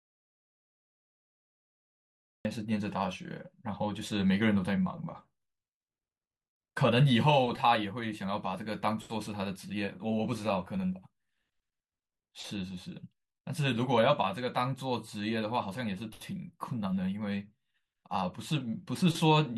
在是念着大学，然后就是每个人都在忙吧。可能以后他也会想要把这个当做是他的职业，我我不知道，可能吧。是是是，但是如果要把这个当做职业的话，好像也是挺困难的，因为啊，不是不是说你